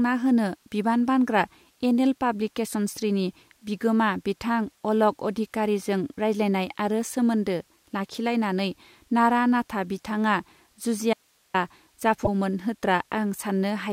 होनो बिबान बानग्रा एन एल पाब्लिकेसनसृनि बिगोमा बिथां अलक अधिकारीजों रायज्लायनाय आरो सोमोन्दो लाखिलायनानै नारा नाथा बिथाङा जुजियामोनब्ला जाफुंगौमोन होत्रा आं साननो